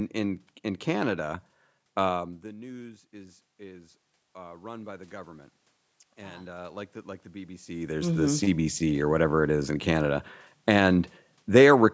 in in Canada um, the news is is uh, run by the government, and ah. uh, like the like the BBC, there's mm-hmm. the CBC or whatever it is in Canada, and they are